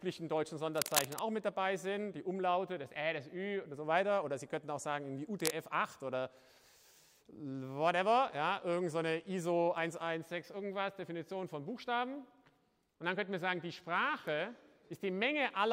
üblichen deutschen Sonderzeichen auch mit dabei sind, die Umlaute, das Ä, das Ü und so weiter. Oder Sie könnten auch sagen, irgendwie UTF-8 oder whatever, ja, irgend so eine ISO 116 irgendwas, Definition von Buchstaben. Und dann könnten wir sagen, die Sprache ist die Menge